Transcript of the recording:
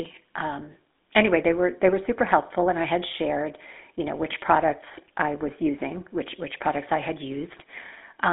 Um, anyway, they were they were super helpful, and I had shared, you know, which products I was using, which which products I had used, um,